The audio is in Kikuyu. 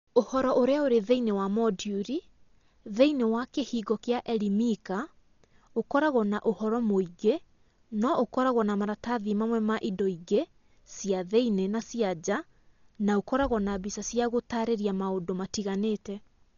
Ũhoro ũrĩa ũrĩ thĩinĩ wa moduri, thĩinĩ wa Kĩhingo kĩa Elimika ũkoragwo na ũhoro mũingĩ no ũkoragwo na maratathi mamwe ma indo ingĩ cia thĩinĩ na cia nja na ũkoragwo na mbica cia gũtaarĩria maũndũ matiganĩte.